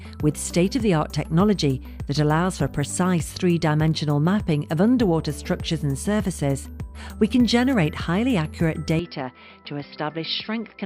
with state of the art technology that allows for precise three dimensional mapping of underwater structures and surfaces, we can generate highly accurate data to establish strength